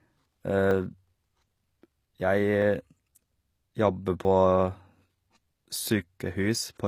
Jeg jobber på sykehus, på